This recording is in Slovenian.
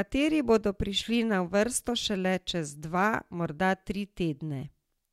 Nekateri bodo prišli na vrsto šele čez dva, morda tri tedne.